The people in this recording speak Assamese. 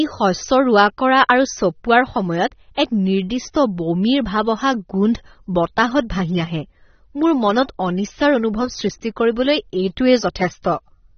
শস্য ৰোৱা কৰা আৰু চপোৱাৰ সময়ত এক নিৰ্দিষ্ট বমিৰ ভাব অহা গোন্ধ বতাহত ভাহি আহে, মোৰ মনত অনিচ্ছাৰ অনুভৱ সৃষ্টি কৰিবলৈ এইটোৱে যথেষ্ট।